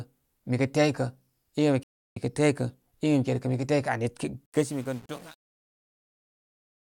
mi kə tə'yko mi kə tyikə, ikə mi kerkə' mi kə tyikə ani gəsimi gən dona. Mi